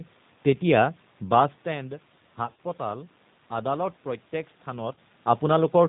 তেতিয়া, বাছষ্টেণ্ড, হাস্পতাল, আদালত প্ৰত্যেক স্থানত আপোনালোকৰ